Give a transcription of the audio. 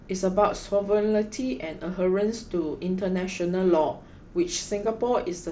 it's about sovereignty and adherence to international law which Singapore is a